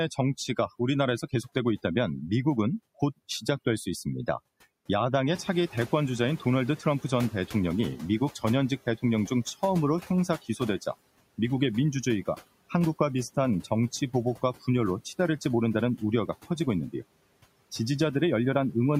정치가 우리나라에서 계속되고 있다면 미국은 곧 시작될 수 있습니다. 야당의 차기 대권 주자인 도널드 트럼프 전 대통령이 미국 전현직 대통령 중 처음으로 형사 기소되자 미국의 민주주의가 한국과 비슷한 정치 보복과 분열로 치달을지 모른다는 우려가 커지고 있는데요. 지지자들의 열렬한 응원을